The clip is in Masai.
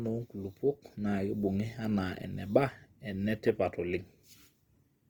oo nkulupuok naa keibung'I anaa eba e etipat oleng